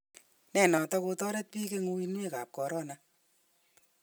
Ne netot kotoret bik eng uinwek kap corona?